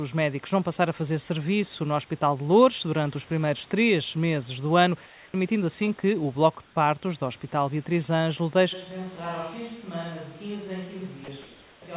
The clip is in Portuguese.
os médicos vão passar a fazer serviço no Hospital de Lourdes durante os primeiros três meses do ano, permitindo assim que o bloco de partos do Hospital Beatriz Ângelo deixe de encerrar aos fins de semana de 15 em 15 dias. Até ao mês de